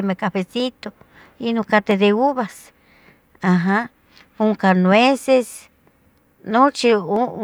quemeh cafecito, ino cateh de uvas, aha, oncah nueces, nochi oncah,